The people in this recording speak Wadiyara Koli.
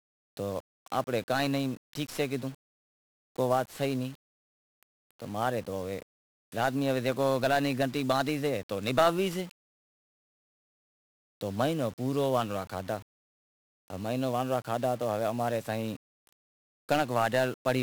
راکھاں، ٹھیک سے کو وات سے ئی نئیں، ماں رے لازمی کہ جیکو گراں ری گنٹی باندہی سے تو نبھاونڑی بھی سے تو مہینو پورو وانرا کادہا، مہینو وانرا کھادہا تو اماں رے سائیں کنڑنک واڈھیل پڑی